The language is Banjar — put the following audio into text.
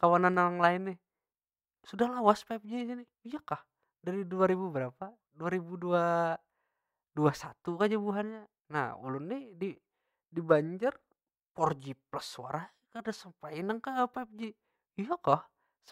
kawanan nang lain nih. Sudah lawas five g sini. Iya kah? Dari dua ribu berapa? Dua ribu dua- dua satu kah jar buhannya. Nah ulun nih di- di banjar, four g plus wara. Kada sampai nang ka five g. Iya kah?